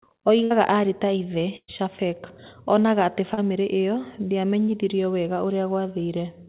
Oigaga arĩ ta ithe, Shafeek, onaga atĩ famĩlĩ ĩyo ndĩamenyithirio wega ũrĩa gwathire.